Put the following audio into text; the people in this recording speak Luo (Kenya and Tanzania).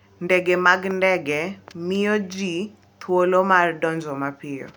Ndege mag ndege miyo ji thuolo mar donjo mapiyo.